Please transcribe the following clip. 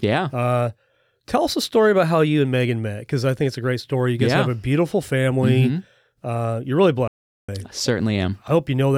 Yeah. Uh, tell us a story about how you and Megan met because I think it's a great story. You guys yeah. have a beautiful family. Mm-hmm. Uh, you're really blessed, I certainly am. I hope you know that.